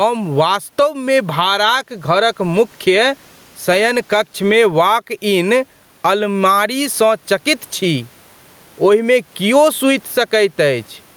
हम वास्तवमे भाड़ाक घरक मुख्य शयनकक्षमे वॉक इन अलमारीसँ चकित छी, ओहिमे कियो सुति सकैत अछि।